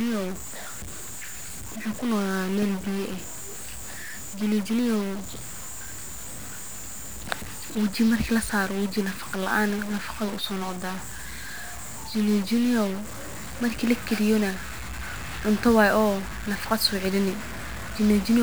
jinyow wuxu kunolada meel biyo ah oo wajiga marka lasaro wajiga nafaqo ayu usoceliya marka cunta ahaan locunana nafaqo ayu jirka usoceliya.